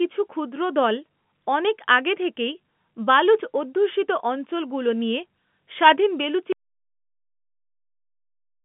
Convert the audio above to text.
কিছু ক্ষু্দ্র দল অনেক আগে থেকেই বালুচ অধ্যুষিত অঞ্চলগুলো নিয়ে স্বাধাীন বেলুচিস্তান